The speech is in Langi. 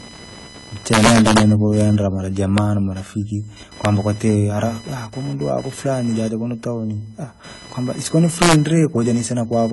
chenenda nini kuiyendera marajamaa na marafiki, kwamba kwati hala aha kwa munndu flani jaja kuno, aha kwamba isiko ine ndri kuja nise na kwaguna